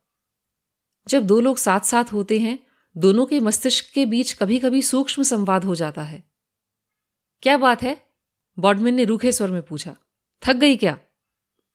जब दो लोग साथ साथ होते हैं दोनों के मस्तिष्क के बीच कभी कभी सूक्ष्म संवाद हो जाता है क्या बात है बॉडमैन ने रूखे स्वर में पूछा थक गई क्या